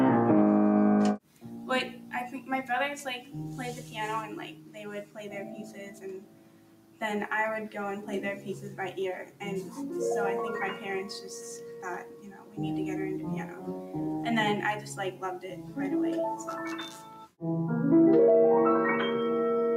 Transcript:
What I think my brothers like played the piano and like they would play their pieces and then I would go and play their pieces by ear and so I think my parents just I just like loved it right away. So.